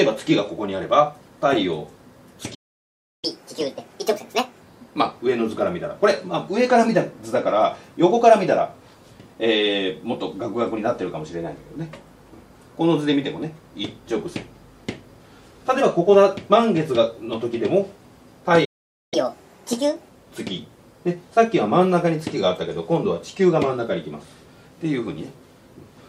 えば月がここにあれば太陽月地球って一直線ですねまあ上の図から見たらこれ、まあ、上から見た図だから横から見たら、えー、もっとガクガクになってるかもしれないんだけどねこの図で見てもね一直線例えばここだ満月がの時でも太陽地球月でさっきは真ん中に月があったけど今度は地球が真ん中に行きますっていうふうにね